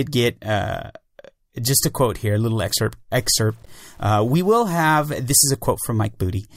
get uh, just a quote here, a little excerpt. Excerpt. Uh, we will have. This is a quote from Mike Booty.